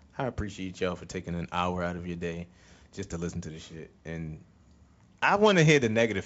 I appreciate y'all for taking an hour out of your day just to listen to the shit. And I want to hear the negative